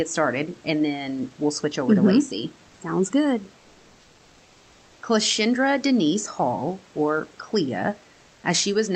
get started and then we'll switch over mm-hmm. to Lacey. Sounds good. Cleashindra Denise Hall, or Clea, as she was